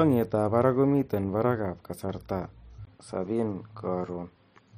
Lolongiet ab barak komiten barak ab kasarta sabin karon